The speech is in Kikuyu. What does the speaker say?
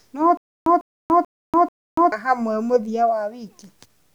No hamwe mũthia wa wiki.